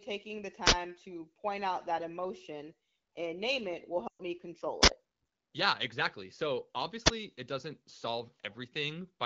taking the time to point out that emotion and name it will help me control it. Yeah, exactly. So obviously, it doesn't solve everything by